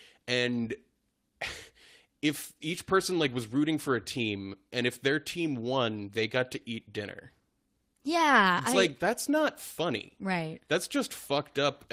and. if each person like was rooting for a team and if their team won they got to eat dinner yeah. It's I, like that's not funny. Right. That's just fucked up